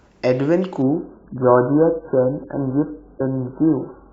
Edwin Koo Georgette Chen and Yip Pin Xiu